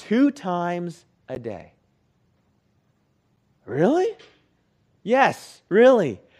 two times a day. Really? Yes, really.